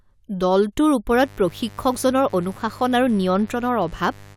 দলটোৰ ওপৰত প্ৰশিক্ষকজনৰ অনুশাসন আৰু নিয়ন্ত্ৰণৰ অভাৱ